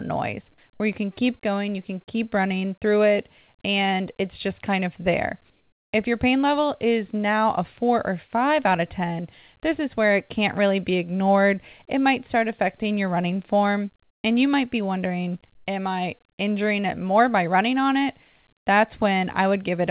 noise where you can keep going, you can keep running through it, and it's just kind of there. If your pain level is now a four or five out of 10, this is where it can't really be ignored. It might start affecting your running form, and you might be wondering, am I injuring it more by running on it? that's when I would give it